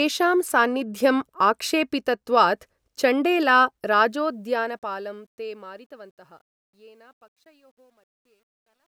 तेषां सान्निध्यं आक्षेपितत्वात्, चण्डेला राजोद्यानपालं ते मारितवन्तः, येन पक्षयोः मध्ये